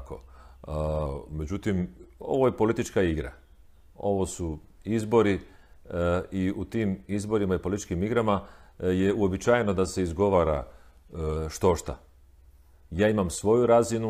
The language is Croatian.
Uh, međutim, ovo je politička igra. Ovo su izbori uh, i u tim izborima i političkim igrama uh, je uobičajeno da se izgovara što šta. Ja imam svoju razinu,